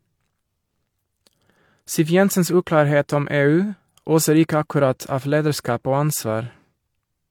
Siv Jensens uklarhet om EU oser ikke akkurat av lederskap og ansvar.